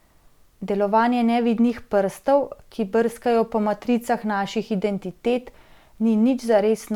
Delovanje nevidnih prstov, ki brskajo po matricah naših identitet, ni nič zares